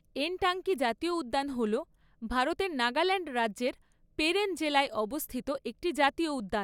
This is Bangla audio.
এনটাঙ্কি জাতীয় উদ্যান হল ভারতের নাগাল্যান্ড রাজ্যের পেরেন জেলায় অবস্থিত একটি জাতীয় উদ্যান।